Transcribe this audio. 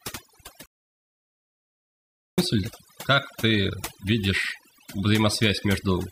мысль, как ты видишь взаимосвязь между